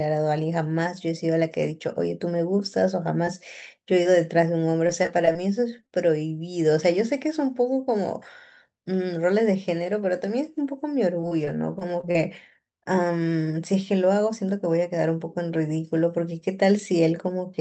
declarado a alguien, jamás yo he sido la que he dicho, oye, tú me gustas, o jamás yo he ido detrás de un hombre. O sea, para mí eso es prohibido. O sea, yo sé que es un poco como mm, roles de género, pero también es un poco mi orgullo, ¿no? Como que Am, si es que lo hago, siento que voy a quedar un poco en ridículo, porque qué tal si él como